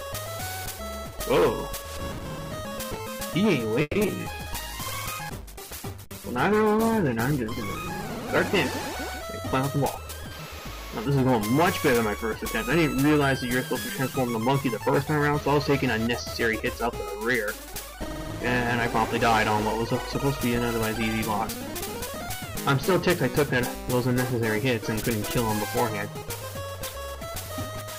Whoa. He ain't waiting. Well, neither am I, then I'm just gonna start dancing. Okay, climb up the wall. Now, this is going much better than my first attempt. I didn't realize that you're supposed to transform the monkey the first time around, so I was taking unnecessary hits out the rear. And I promptly died on what was supposed to be an otherwise easy boss. I'm still ticked I took that, those unnecessary hits and couldn't kill him beforehand.